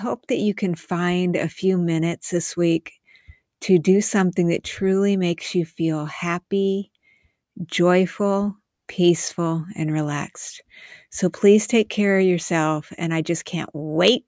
hope that you can find a few minutes this week to do something that truly makes you feel happy, joyful, peaceful, and relaxed. So please take care of yourself. And I just can't wait